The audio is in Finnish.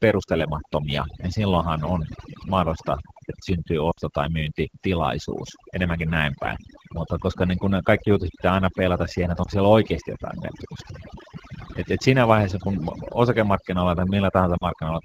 perustelemattomia, niin silloinhan on mahdollista, että syntyy osto- tai myyntitilaisuus, enemmänkin näin päin. Mutta koska niin kun kaikki uutiset pitää aina pelata siihen, että onko siellä oikeasti jotain merkitystä. Et, et siinä vaiheessa, kun osakemarkkinoilla tai millä tahansa markkinoilla